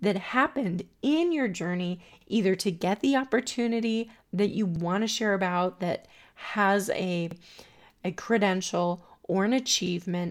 that happened in your journey, either to get the opportunity that you want to share about that has a, a credential or an achievement.